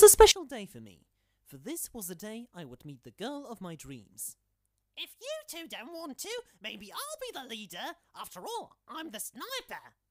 a special day for me, for this was the day I would meet the girl of my dreams. If you two don't want to, maybe I'll be the leader. After all, I'm the sniper. But all